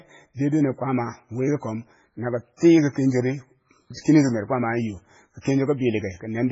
diye duwene kwaama wii ki kom na ko tii ko kenchori, kini kimero kwaama an yo ki ken cho ki bilenke, ko nem